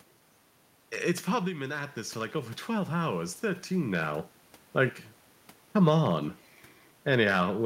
it's probably been at this for like over 12 hours, 13 now. Like, come on. Anyhow,